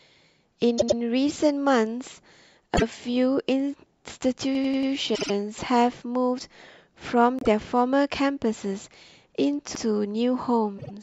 in recent months a few institutions have moved from their former campuses into new homes